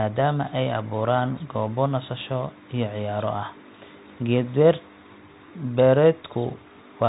maadaama ay abuuraan goobo nasasho iyo ciyaaro ah. Geed beerdku waa